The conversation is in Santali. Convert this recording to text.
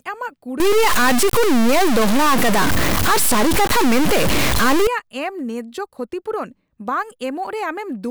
ᱟᱢᱟᱜ ᱠᱩᱲᱟᱹᱭ ᱨᱮᱭᱟᱜ ᱟᱹᱨᱡᱤ ᱠᱚᱧ ᱧᱮᱞ ᱫᱚᱦᱲᱟ ᱟᱠᱟᱫᱟ, ᱟᱨ ᱥᱟᱹᱨᱤ ᱠᱟᱛᱷᱟ ᱢᱮᱱᱛᱮ, ᱟᱞᱮᱭᱟᱜ ᱮᱢ ᱱᱮᱡᱽᱡᱚ ᱠᱷᱩᱛᱤᱯᱩᱨᱩᱱ ᱵᱟᱝ ᱮᱢᱚᱜ ᱨᱮ ᱟᱢᱮᱢ